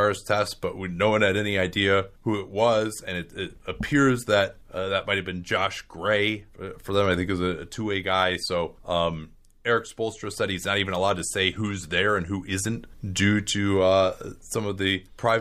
test but we, no one had any idea who it was and it, it appears that uh, that might have been josh gray uh, for them i think it was a, a two-way guy so um, Erik Spoelstra said he's not even allowed to say who's there and who isn't due to uh, some of the privacy